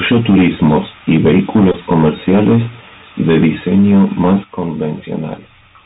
turismos y vehículos comerciales de diseño más convencional.